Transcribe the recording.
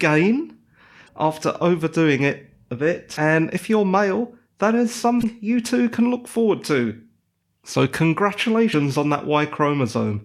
again, after overdoing it a bit. And if you're male, that is something you two can look forward to. So, congratulations on that Y chromosome.